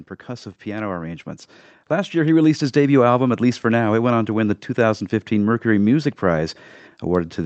percussive piano arrangements. Last year, he released his debut album, At Least for Now. It went on to win the 2015 Mercury Music Prize, awarded to